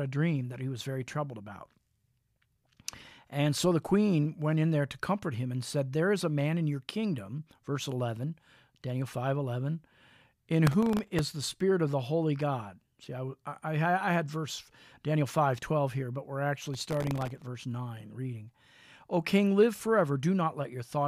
a dream that he was very troubled about. And so the queen went in there to comfort him and said, "There is a man in your kingdom, verse 11, Daniel 5:11, in whom is the spirit of the holy God." See, I, I, I had verse Daniel 5:12 here, but we're actually starting like at verse 9 reading. O king, live forever. Do not let your thoughts